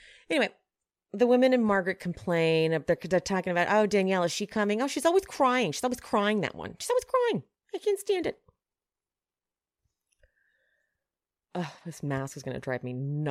Anyway, the women and Margaret complain. They're, they're talking about, oh, Danielle, is she coming? Oh, she's always crying. She's always crying, that one. She's always crying. I can't stand it. this mask is going to drive me